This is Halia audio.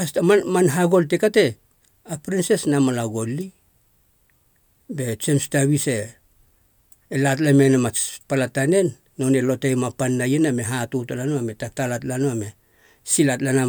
man hagol ti kati a prinses na mala gol ii. Be jamis tabis e la tala menama ats pala tanen, nonei e loteiema a pan nen a iena me hatö tala nama me tataala tala nama me sila tala nama